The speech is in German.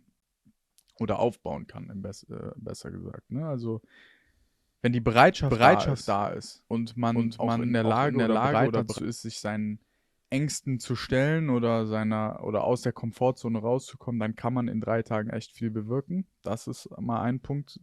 Oder aufbauen kann, Be äh, besser gesagt. Ne? Also, wenn die Bereitschaft da ist und man auch in der Lage oder bereit dazu ist, sich seinen Ängsten zu stellen oder seiner oder aus der Komfortzone rauszukommen, dann kann man in drei Tagen echt viel bewirken. Das ist mal ein Punkt,